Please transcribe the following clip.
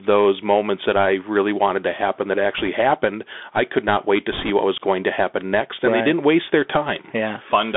those moments that i really wanted to happen that actually happened i could not wait to see what was going to happen next and right. they didn't waste their time yeah fun